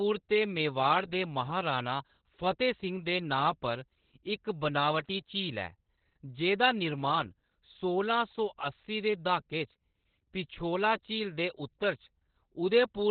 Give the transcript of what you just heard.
ते मेवाड़ दे महाराणा फ़तेह सिंह दे नांऽ पर इक बनावटी झील ऐ, जेह्‌दा निर्मान सोलां सौ अस्सी दे दहाके च पिछोला झील दे उत्तर च उदयपुर